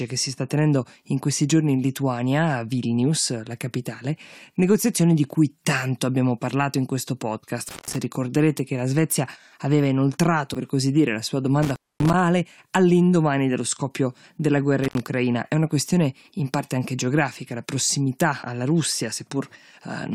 che si sta tenendo in questi giorni in Lituania, a Vilnius, la capitale, negoziazioni di cui tanto abbiamo parlato in questo podcast. ricorderete che la Svezia aveva inoltrato, per così dire, la sua domanda formale all'indomani dello scoppio della guerra Ucraina. È una questione in parte anche geografica, la prossimità alla Russia, seppur eh, non